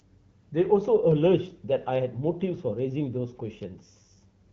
they also alleged that I had motives for raising those questions